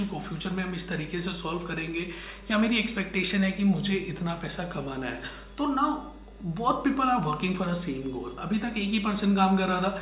को फ्यूचर में हम इस तरीके से सॉल्व करेंगे या मेरी एक्सपेक्टेशन है कि मुझे इतना पैसा कमाना है तो नाउ बहुत people are working for a same goal अभी तक एक ही पर्सन काम कर रहा था